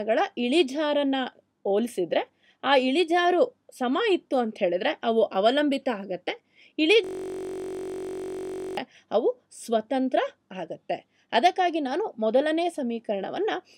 ಇಳಿಜಾರನ್ನು ಹೋಲಿಸಿದ್ರೆ ಆ ಇಳಿಜಾರು ಸಮ ಇತ್ತು ಅಂತ ಹೇಳಿದ್ರೆ ಅವು ಅವಲಂಬಿತ ಆಗತ್ತೆ ಇಳಿಜಾರು ಅವು ಸ್ವತಂತ್ರ ಆಗತ್ತೆ ಅದಕ್ಕಾಗಿ ನಾನು ಮೊದಲನೇ ಸಮೀಕರಣವನ್ನು